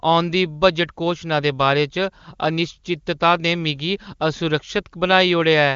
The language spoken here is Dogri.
औंदी बजट घोशना दे बारे च अनिश्चितता ने मिगी असुरक्षत बनाई ओड़ेआ